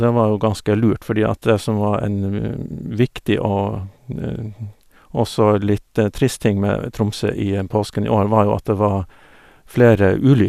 det var jo ganske lurt, fordi at det som var en viktig og også litt trist ting med Tromsø i påsken i år var jo at det var flere ulykker.